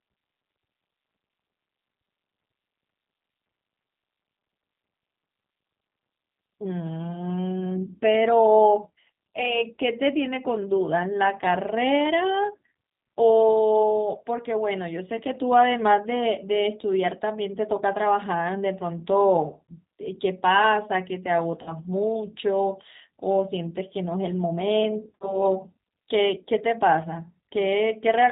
Mm, pero, eh, ¿qué te tiene con dudas? ¿La carrera? O porque bueno, yo sé que tú además de, de estudiar también te toca trabajar, de pronto, eh, ¿qué pasa? ¿Que te agotas mucho? ¿O sientes que no es el momento? ¿Qué, qué te pasa? ¿Qué, qué